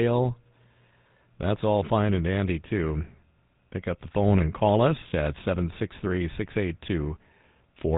sale. That's all fine and dandy, too. Pick up the phone and call us at 763 682